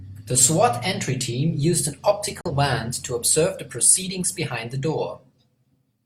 The S.W.A.T. entry team used an optical wand to observe the proceedings behind the door.